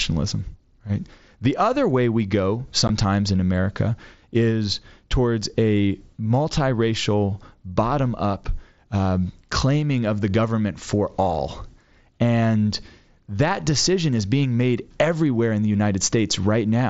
nationalism, right? The other way we go sometimes in America is towards a multiracial, bottom up um, claiming of the government for all. And that decision is being made everywhere in the United States right now.